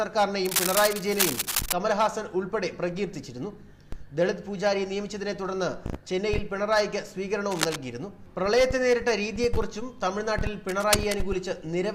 സർക്കാരിനെയും പിണറായി വിജയനെയും കമൽഹാസൻ ഉൾപ്പെടെ പ്രകീർത്തിച്ചിരുന്നു ദളിത് പൂജാരി നിയമിച്ചതിനെ തുടർന്ന് ചെന്നൈയിൽ പിണറായിക്ക് സ്വീകരണവും നൽകിയിരുന്നു പ്രളയത്തെ നേരിട്ട രീതിയെക്കുറിച്ചും തമിഴ്നാട്ടിൽ പിണറായിയെ അനുകൂലിച്ച് നിരവധി